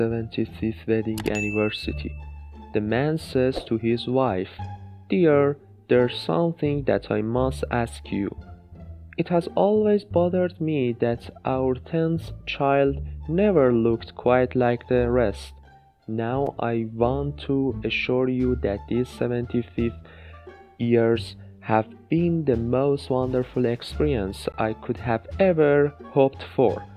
75th wedding anniversary. The man says to his wife, Dear, there's something that I must ask you. It has always bothered me that our 10th child never looked quite like the rest. Now I want to assure you that this 75th years have been the most wonderful experience I could have ever hoped for,